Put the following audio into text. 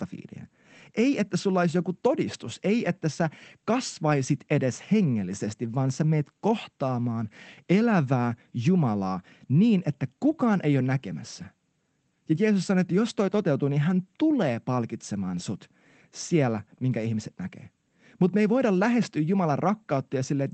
instafiidiin. Ei, että sulla olisi joku todistus. Ei, että sä kasvaisit edes hengellisesti, vaan sä meet kohtaamaan elävää Jumalaa niin, että kukaan ei ole näkemässä. Ja Jeesus sanoi, että jos toi toteutuu, niin hän tulee palkitsemaan sut siellä, minkä ihmiset näkee. Mutta me ei voida lähestyä Jumalan rakkautta ja silleen, että